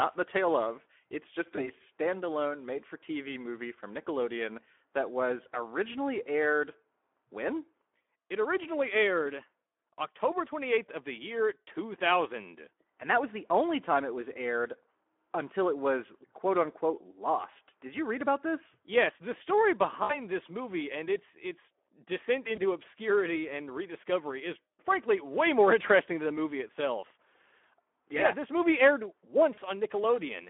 not the tale of. It's just standalone made for TV movie from Nickelodeon that was originally aired when? It originally aired October 28th of the year 2000. And that was the only time it was aired until it was quote unquote lost. Did you read about this? Yes, the story behind this movie and its its descent into obscurity and rediscovery is frankly way more interesting than the movie itself. Yeah. yeah. this movie aired once on Nickelodeon.